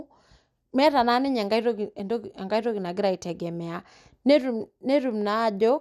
meeta taa ninye entoki , enkae toki nagira aitegemea netum naa ajo